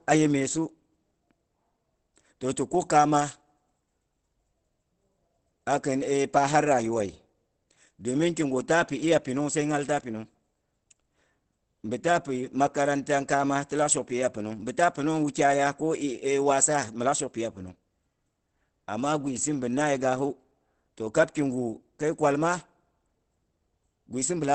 aye myesu, toh ti kuk kaama, akin pahar rayuwayi domin omin igu tapi 'iya panungwa sai nghat ta pinung. mbitaa pi makarantan kaama tilak shok pi iya pinung bin ta pinung wukyayas ko waasa ti pi iya pi nung. Amma gwisi bin na yegasu toh kab kigu kai kwalma, gwisi bilaak'